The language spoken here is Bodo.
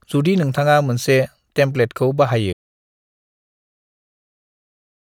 जुदि नोंथाङा मोनसे टेम्पलेटखौ बाहायो, जायगाफोरावल'